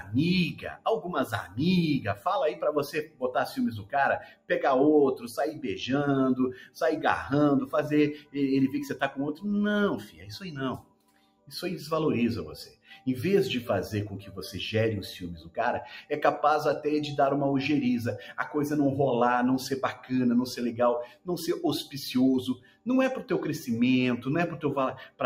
amigas, algumas amigas, fala aí para você botar ciúmes no cara, pegar outro, sair beijando, sair garrando, fazer ele ver que você tá com outro. Não, filha, isso aí não. Isso aí desvaloriza você. Em vez de fazer com que você gere os ciúmes do cara, é capaz até de dar uma ojeriza, a coisa não rolar, não ser bacana, não ser legal, não ser auspicioso. Não é pro teu crescimento, não é pro teu